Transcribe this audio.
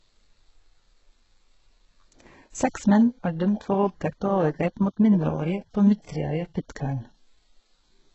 Seks menn er dømt for voldtekt og overgrep mot mindreårige på mytteri-øya Pitcairn.